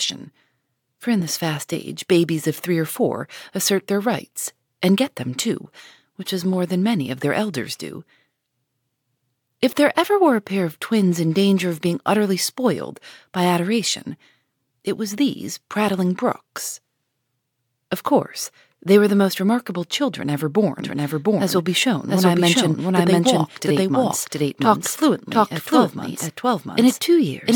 for in this fast age, babies of three or four assert their rights, and get them too, which is more than many of their elders do. If there ever were a pair of twins in danger of being utterly spoiled by adoration, it was these prattling Brookes. Of course, they were the most remarkable children ever born, as will be shown when I mention that they walked at eight months, talked fluently at twelve months, and at two years